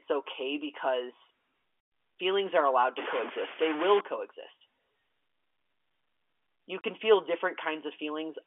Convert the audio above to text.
it's okay because feelings are allowed to coexist they will coexist you can feel different kinds of feelings